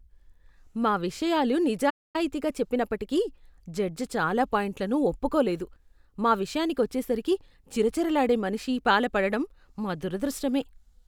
మా విషయాలు నిజాయితీగా చెప్పినప్పటికీ, జడ్జ్ చాలా పాయింట్లను ఒప్పుకోలేదు. మా విషయానికి వచ్చేసరికి చిరచిరలాడే మనిషి పాల పడడం మా దురదృష్టమే.